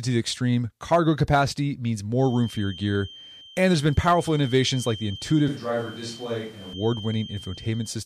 to the extreme. Cargo capacity means more room for your gear. And there's been powerful innovations like the intuitive driver display and award winning infotainment system